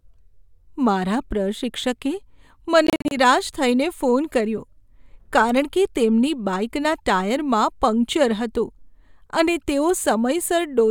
મારા પ્રશિક્ષકે મને નિરાશ થઈને ફોન કર્યો કારણ કે તેમની બાઇકનાં ટાયરમાં પંક્ચર હતું અને તેઓ સમયસર